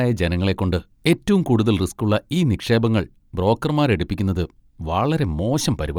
ജനങ്ങളെക്കൊണ്ട് ഏറ്റവും കൂടുതൽ റിസ്ക്കുള്ള ഈ നിക്ഷേപങ്ങൾ ബ്രോക്കർമാർ എടുപ്പിക്കുന്നത് വളരെ മോശം പരിപാടിയാ.